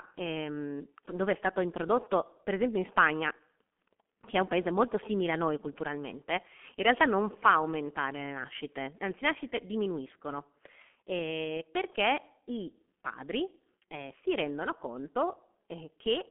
ehm, dove è stato introdotto, per esempio in Spagna, che è un paese molto simile a noi culturalmente, in realtà non fa aumentare le nascite, anzi le nascite diminuiscono, eh, perché i padri eh, si rendono conto eh, che